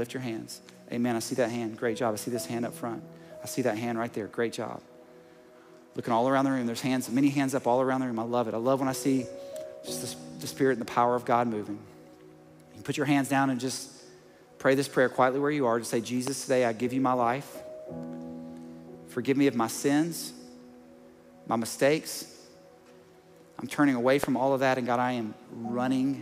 lift your hands. Amen. I see that hand. Great job. I see this hand up front. I see that hand right there. Great job looking all around the room. There's hands, many hands up all around the room. I love it. I love when I see just the spirit and the power of God moving. You put your hands down and just pray this prayer quietly where you are. Just say, Jesus, today I give you my life. Forgive me of my sins, my mistakes. I'm turning away from all of that, and God, I am running